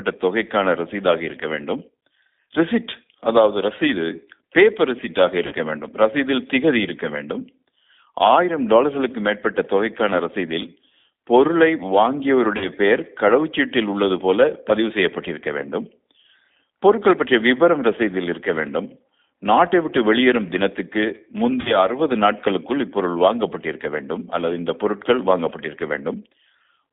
தொகைக்கான ரசீதாக இருக்க வேண்டும் ரிசிட் அதாவது ரசீது பேப்பர் ரிசிட்டாக இருக்க வேண்டும் ரசீதில் திகதி இருக்க வேண்டும் ஆயிரம் டாலர்களுக்கு மேற்பட்ட தொகைக்கான ரசீதில் பொருளை வாங்கியவருடைய பெயர் கடவுச்சீட்டில் உள்ளது போல பதிவு செய்யப்பட்டிருக்க வேண்டும் பொருட்கள் பற்றிய விவரம் ரசீதில் இருக்க வேண்டும் நாட்டை விட்டு வெளியேறும் தினத்துக்கு முந்தைய அறுபது நாட்களுக்குள் இப்பொருள் வாங்கப்பட்டிருக்க வேண்டும் அல்லது இந்த பொருட்கள் வாங்கப்பட்டிருக்க வேண்டும்